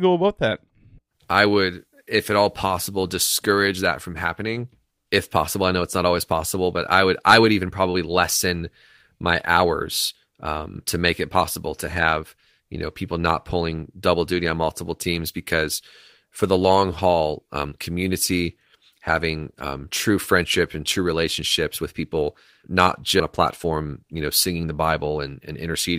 go about that? I would, if at all possible, discourage that from happening. If possible, I know it's not always possible, but I would, I would even probably lessen my hours um, to make it possible to have, you know, people not pulling double duty on multiple teams because for the long haul, um, community having um, true friendship and true relationships with people, not just a platform, you know, singing the Bible and, and interceding